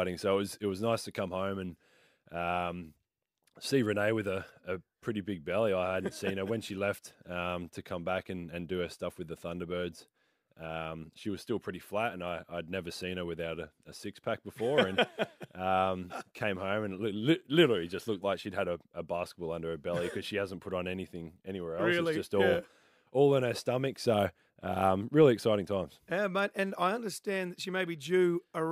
So it was it was nice to come home and um, see Renee with a, a pretty big belly. I hadn't seen her when she left um, to come back and, and do her stuff with the Thunderbirds. Um, she was still pretty flat, and I, would never seen her without a, a six pack before. And um, came home and li- li- literally just looked like she'd had a, a basketball under her belly because she hasn't put on anything anywhere else. Really? It's just all. Yeah. All in her stomach, so um, really exciting times. Yeah, mate, and I understand that she may be due